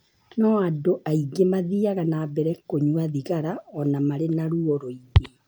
No andũ aingĩ mathiaga na mbere kũnyua thigara o na marĩ na ruo rũingĩ.